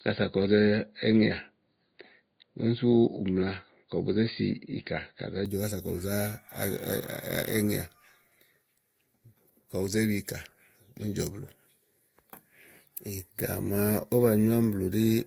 kása kɔ zé èŋeà kínì sú ù mla kɔ bu zési ìkà kàzá jɔ kása kɔ bu zá èŋèà kɔ bu zé wi ìkà úni jɔ blù kele àni màa ówó ba nyu ámi blù ɖí